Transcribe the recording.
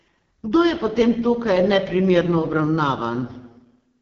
Kdo je potem tukaj neprimerno obravnavan?